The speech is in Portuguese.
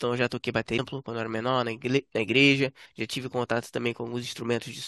então eu já toquei bateria, exemplo, quando eu era menor, na igle- na igreja. Já tive contato também com alguns instrumentos de